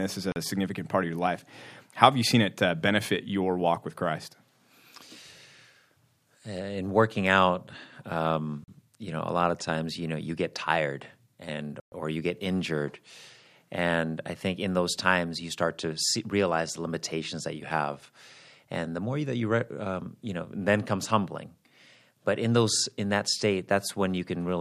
this as a significant part of your life, how have you seen it uh, benefit your walk with Christ? Uh, in working out, um, you know, a lot of times, you know, you get tired and or you get injured and I think in those times, you start to see, realize the limitations that you have. And the more that you, um, you know, then comes humbling. But in those, in that state, that's when you can